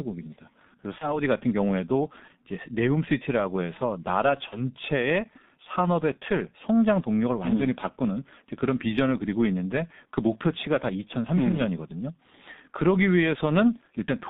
산유국입니다. 그리고 사우디 같은 경우에도 이제 네움 시티라고 해서 나라 전체에 산업의 틀, 성장 동력을 완전히 음. 바꾸는 이제 그런 비전을 그리고 있는데 그 목표치가 다 2030년이거든요. 음. 그러기 위해서는 일단